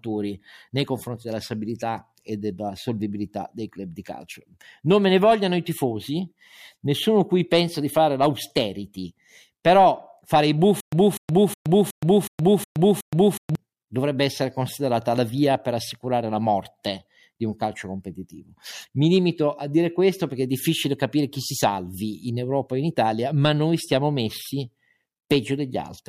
regolatori nei confronti della stabilità e della solvibilità dei club di calcio. Non me ne vogliano i tifosi, nessuno qui pensa di fare l'austerity, però fare i buffi dovrebbe essere considerata la via per assicurare la morte di un calcio competitivo. Mi limito a dire questo perché è difficile capire chi si salvi in Europa e in Italia, ma noi stiamo messi peggio degli altri,